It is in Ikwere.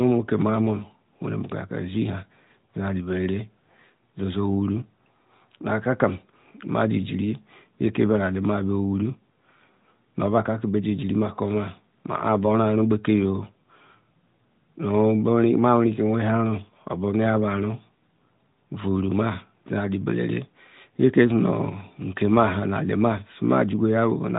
rumu ke ma muru weru ka zi ha sey eli bera sey wuru Nu aka kam badu ijira nye ke biuru eli ma bia wuru ya bu aka ba jiri ma ku ma, mu la bu Nura yuru ibeke ooo Nu ma worike we wa yauru oburu ni ya bu yawuru vuru ma seyi eli bera, nye ke se nu eli